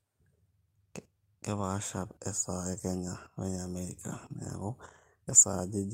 keepasha esaa e kenya wene America neeku kesaaja